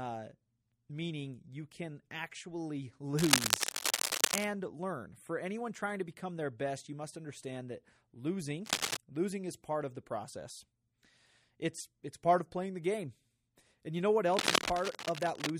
uh, meaning you can actually lose and learn. For anyone trying to become their best, you must understand that losing, losing is part of the process. It's it's part of playing the game. And you know what else is part of that losing